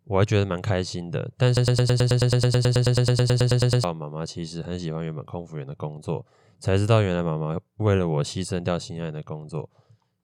我还觉得蛮开心的。但道，妈妈其实很喜欢原本空服员的工作，才知道原来妈妈为了我牺牲掉心爱的工作，